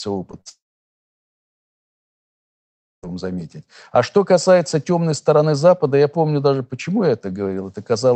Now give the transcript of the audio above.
опыт вам заметить. А что касается темной стороны Запада, я помню даже, почему я это говорил. Это казалось,